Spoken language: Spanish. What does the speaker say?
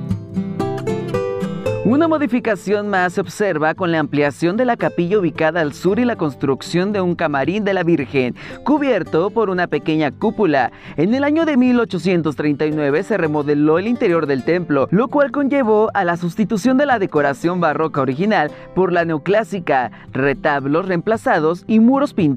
Una modificación más se observa con la ampliación de la capilla ubicada al sur y la construcción de un camarín de la Virgen, cubierto por una pequeña cúpula. En el año de 1839 se remodeló el interior del templo, lo cual conllevó a la sustitución de la decoración barroca original por la neoclásica, retablos reemplazados y muros